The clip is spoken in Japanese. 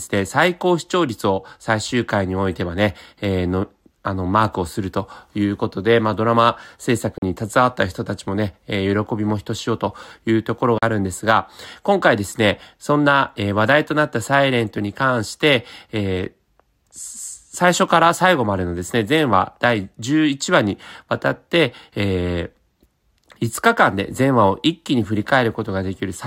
すね、最高視聴率を最終回においてはね、えー、のあの、マークをするということで、まあ、ドラマ制作に携わった人たちもね、えー、喜びもひとしおというところがあるんですが、今回ですね、そんな、えー、話題となったサイレントに関して、えー最初から最後までのですね、全話第11話にわたって、えー5日間で全話を一気に振り返ることができる再